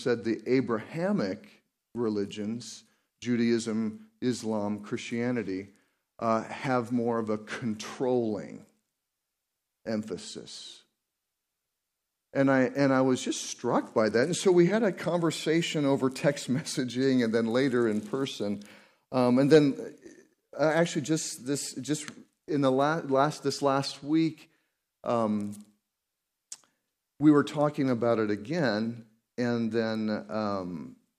said the Abrahamic religions, Judaism, Islam, Christianity, uh, have more of a controlling emphasis and I, and I was just struck by that. And so we had a conversation over text messaging and then later in person. Um, and then uh, actually just this, just in the last, this last week, um, we were talking about it again. And then um,